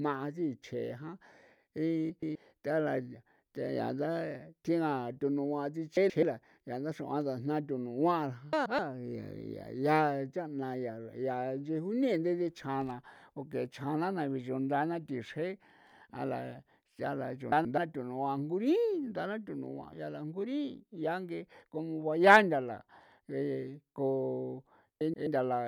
jma sichje jan tha la the ya la thinga thunuan chichje la ya nda xr'uan ndajna thunuan a jan ya ya ya cha'na ya ya nche june de de chjan na o ke chjan na na bichonda na thi xre a la a la yunda na thunuan nguri ndana thunuan ya la nguri ya nge komo ba yanda la e ko e ndala